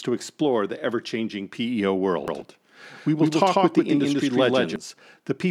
to explore the ever changing PEO world. We will talk with the industry legends, the people